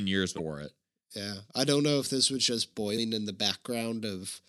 years before it. Yeah. I don't know if this was just boiling in the background of